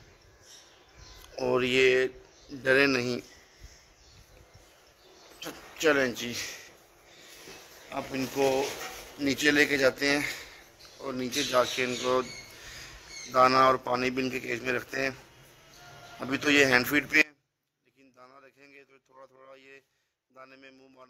और ये डरे नहीं चलें जी अब इनको नीचे लेके जाते हैं और नीचे जाके इनको दाना और पानी भी इनके केज में रखते हैं अभी तो ये हैंड फीड पे मारना